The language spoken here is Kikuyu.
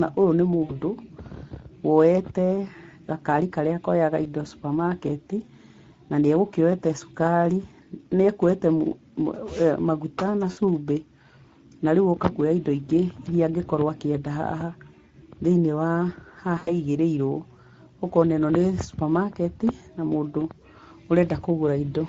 ũyũ nĩ mũndũ woyete gakari karĩa koyaga indo supamaketi na nĩegũkĩoyete cukari, nĩekũoyete maguta na cumbĩ na rĩu oka kũoya indo ingĩ iria angĩkorwo akĩenda haha thĩinĩ wa haha haigĩrĩirwo. Ũkona ĩno nĩ supermarket i na mũndũ ũrenda kũgũra indo